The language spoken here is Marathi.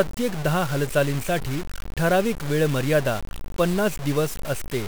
प्रत्येक दहा हालचालींसाठी ठराविक वेळ मर्यादा पन्नास दिवस असते.